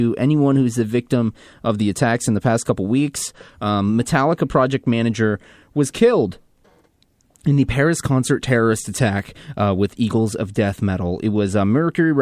to anyone who's the victim of the attacks in the past couple weeks. Um, Metallica project manager was killed in the Paris concert terrorist attack uh, with Eagles of Death Metal. It was uh, Mercury